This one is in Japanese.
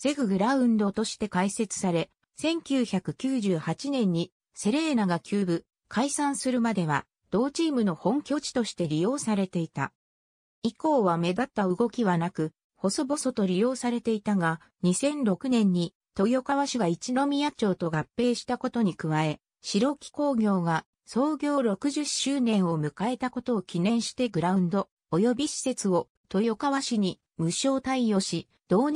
セググラウンドとして開設され、1998年にセレーナがキューブ解散するまでは同チームの本拠地として利用されていた。以降は目立った動きはなく、細々と利用されていたが、2006年に豊川市が一宮町と合併したことに加え、白木工業が創業60周年を迎えたことを記念してグラウンド及び施設を豊川市に無償貸与し、同